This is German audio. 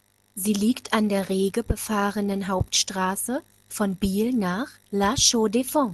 Sie liegt an der rege befahrenen Hauptstrasse von Biel nach La Chaux-de-Fonds.